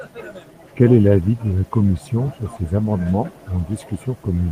Quel est l’avis de la commission sur ces amendements en discussion commune